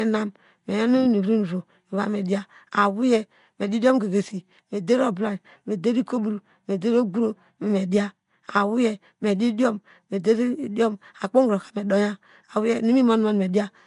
inam meyon inuvro inuvro awei medidiom gegesi medier oblay medier ikobro medeir ogboro midier aweiye me diom akpogroka medoya inum nu mimonmon me diya